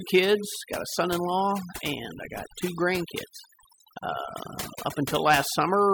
kids, got a son in law, and I got two grandkids. Uh, up until last summer,